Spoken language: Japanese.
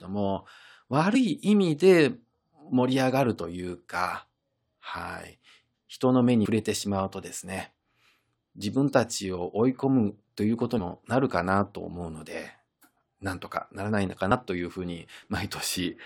ども悪い意味で盛り上がるというかはい人の目に触れてしまうとですね自分たちを追い込むということもなるかなと思うのでなんとかならないのかなというふうに毎年